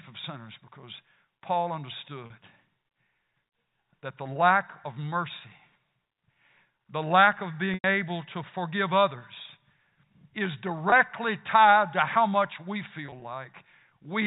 of sinners because Paul understood that the lack of mercy, the lack of being able to forgive others, is directly tied to how much we feel like we